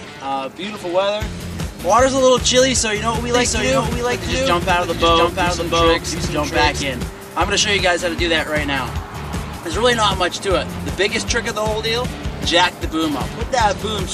Uh, beautiful weather. Water's a little chilly, so you know what we like to do? We like to just jump out of the boat, do some tricks, jump back in. I'm gonna show you guys how to do that right now. There's really not much to it. The biggest trick of the whole deal, jack the boom up. Put that boom